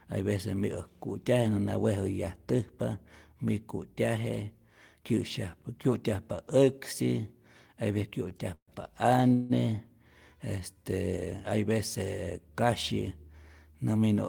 hay vece mi'äk ku'tyaje näna wejäyajtäjpa. mi ku'tyaje kyä'syajpa kyu'tyajpa äksi, hay vece kyu'tyajpa ane, este hay vece kasyi nä minu'ak